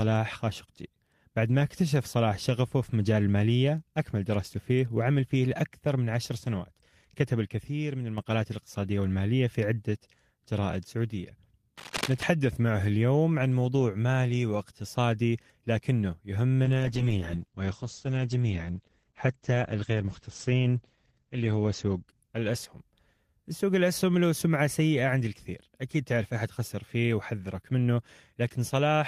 صلاح خاشقجي بعد ما اكتشف صلاح شغفه في مجال المالية أكمل دراسته فيه وعمل فيه لأكثر من عشر سنوات كتب الكثير من المقالات الاقتصادية والمالية في عدة جرائد سعودية نتحدث معه اليوم عن موضوع مالي واقتصادي لكنه يهمنا جميعا ويخصنا جميعا حتى الغير مختصين اللي هو سوق الأسهم سوق الاسهم له سمعه سيئه عند الكثير، اكيد تعرف احد خسر فيه وحذرك منه، لكن صلاح